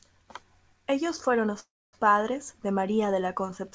Ellos fueron los padres de María de la Concepción